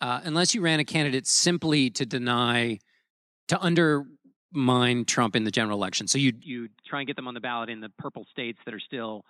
uh, unless you ran a candidate simply to deny, to undermine Trump in the general election. So you you try and get them on the ballot in the purple states that are still